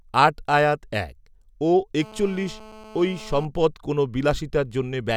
আট আয়াত এক ও একচল্লিশ ঐ সম্পদ কোন বিলাসিতার জন্যে